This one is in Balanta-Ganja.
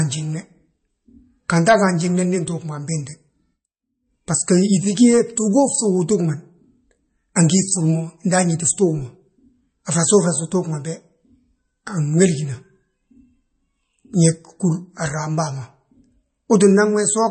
a fjiŋne, ganta a ga a fjiŋne ndi ntuugma anbinte. Basgo yíŧi gí ge gtuugoo ftuugi utuugman, angi fhúr mo, nda añiti ftuug ma, a frasoo frasa utuugman be, anwéligina, gñég húri anraam bàa ma. Uu ttin naŋ we so